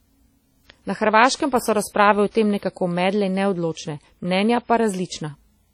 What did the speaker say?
Na Hrvaškem pa so razprave o tem nekako medle in neodločne, mnenja pa različna.